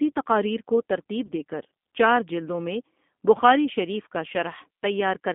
تقاریر کو ترتیب دیکر چار جلدوں میں بخاری شریف کا شرح تیار